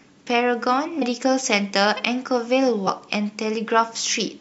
Paragon Medical Centre Anchorvale Walk and Telegraph Street